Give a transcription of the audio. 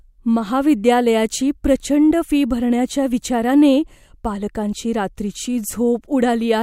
महाविद्यालयाची प्रचंड फी भरण्याच्या विचाराने पालकांची रात्रीची झोप उडाली